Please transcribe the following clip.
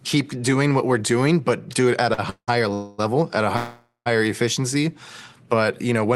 keep doing what we're doing, but do it at a higher level, at a higher efficiency. But, you know, when